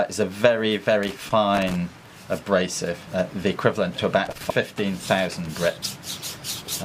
it's a very, very fine abrasive, uh, the equivalent to about 15,000 grit.